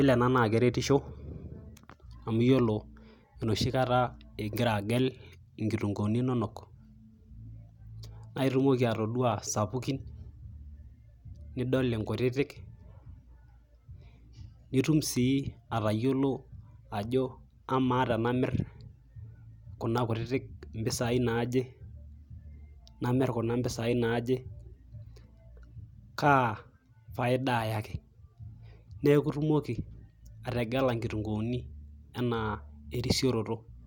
Iyiolo ena naake eretisho amu iyiolo enoshi kata ing'ira agel inkitunguuni inonok naake iyumoki atodua isapukin , nidol nkutitk nitum sii atayiolo ajo kamaa tenamir kuna kutitik impisai naaje, namir kuna mpisai naaje, kaa faida ayaki. Neeku itumoki ategela nkitunguuni enaa erisioroto.